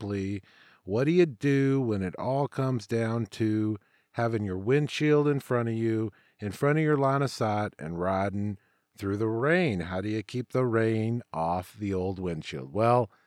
simply, what do you do when it all comes down to having your windshield in front of you, in front of your line of sight and riding through the rain. How do you keep the rain off the old windshield? Well,